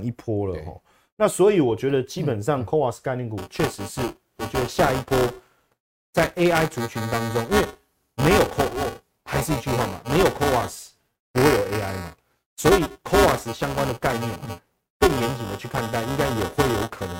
一波了哈。那所以我觉得基本上，Coas 概念股确实是我觉得下一波在 AI 族群当中，因为没有 Coas 还是一句话嘛，没有 Coas 不会有 AI 嘛，所以 Coas 相关的概念更严谨的去看待，应该也会有可能